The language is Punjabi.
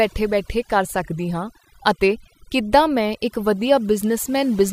ਬੈਠੇ ਬੈਠੇ ਕਰ ਸਕਦੀ ਹਾਂ ਅਤੇ ਕਿੱਦਾਂ ਮੈਂ ਇੱਕ ਵਧੀਆ ਬਿਜ਼ਨਸਮੈਨ